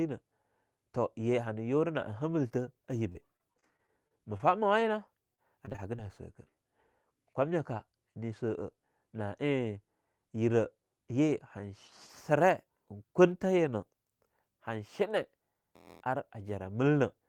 zeenah toh ye hana yura na'a hamilth a yibe. Mah fah mawa yinah a dahagana a swagah, kwamyaka ne swa'a na ein yera ye han ssere, kuntha yinah, han shine ar a jarrah milnah